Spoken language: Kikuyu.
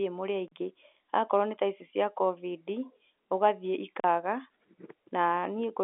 mũrĩ aingĩ, akorwo nĩ ta ici cia COVID ũgathie ĩkaga na niĩ